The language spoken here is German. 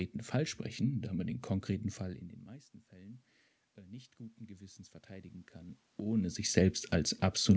Fall sprechen, da man den konkreten Fall in den meisten Fällen äh, nicht guten Gewissens verteidigen kann, ohne sich selbst als